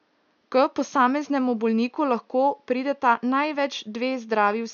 K posameznemu bolniku lahko prideta največ dve zdravi